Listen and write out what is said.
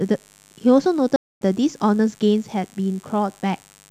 he also noted the dishonest gains had been clawed back